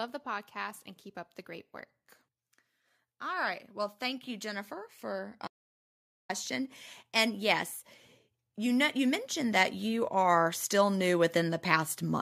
love the podcast and keep up the great work. All right. Well, thank you, Jennifer, for um, question. And yes, you know, you mentioned that you are still new within the past month,